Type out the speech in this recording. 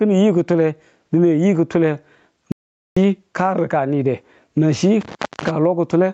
kinin yi kutule dine yi kutule chi ka rikanide nan chi rika lo kutube